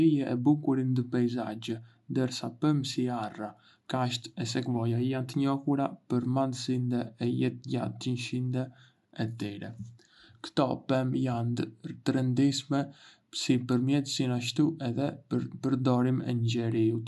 hije e bukuri ndë peisazhe, ndërsa pemë si arra, kashte e sekvoja jandë të njohura për madhësindë e jetëgjatësindë e tyre. Ktò pemë jandë të rëndësishme si për mjedisin ashtu edhé për përdorimin e njeriut.